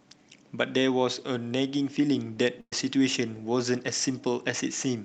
but there was a nagging feeling that the situation wasn't as simple as it seemed